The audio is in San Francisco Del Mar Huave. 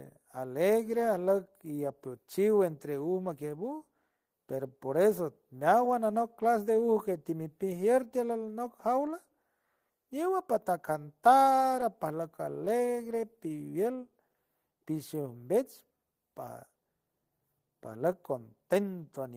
alegre, ajlek ia potchiw entre uma kiej bu, pero por eso meawan anok clas de ujg gueti mipijier tield alnok jaula, iyuwa pa ta cantar, ajpaj lak alegre piwueld tishun umbets, pa- pajlak contento